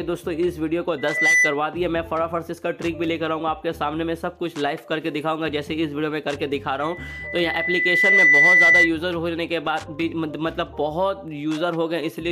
दोस्तों इस वीडियो को 10 लाइक करवा दिए मैं फटाफट से इसका ट्रिक भी लेकर आऊँगा आपके सामने में सब कुछ लाइव करके दिखाऊंगा जैसे इस वीडियो में करके दिखा रहा हूँ तो यहाँ एप्लीकेशन में बहुत ज़्यादा यूज़र होने के बाद भी मतलब बहुत यूज़र हो गए इसलिए